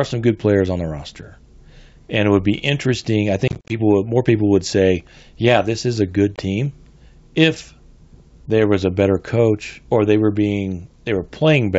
some good players on the roster. And it would be interesting. I think people more people would say, "Yeah, this is a good team." If there was a better coach or they were being they were playing